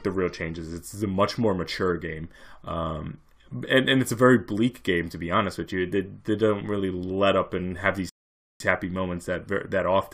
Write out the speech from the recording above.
the real change is. It's a much more mature game, um, and, and it's a very bleak game to be honest with you. They, they don't really let up and have these happy moments that that often.